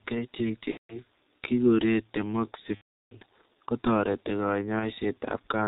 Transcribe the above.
kerichek chekigure temoxifen kotareti kanyaiset ap